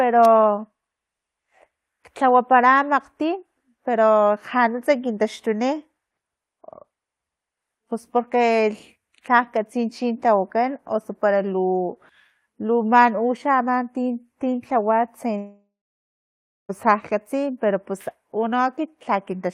pero, tlawapara amakgtim pero ja nuntsa kin taxtuni pus porque lhakatsi chin tlawakan osu para lu- lu man u xa aman ti- tin u tsen pus lha katsi pero pus u ama ekit lha